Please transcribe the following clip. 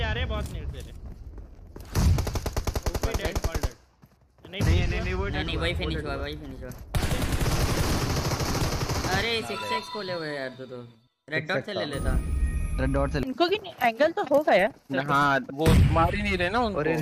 जा रहे हैं बहुत नेट दे रहे ओपी डेड नहीं नहीं नहीं वो नहीं भाई फिनिश हुआ भाई फिनिश हुआ अरे सिक्स एक्स खोले हुए यार तू तो रेड डॉट से ले लेता रेड डॉट से इनको की एंगल तो होगा यार हां वो मार ही नहीं रहे ना उनको अरे